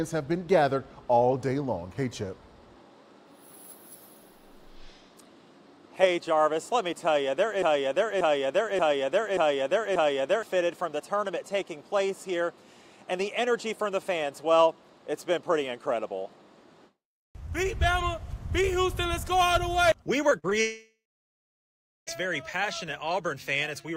have been gathered all day long. Hey, Chip. Hey Jarvis, let me tell you, there isn't benefited from the tournament taking place here. And the energy from the fans, well, it's been pretty incredible. Beat Bama, Beat Houston, let's go all the way. We were greeted very passionate Auburn fan as we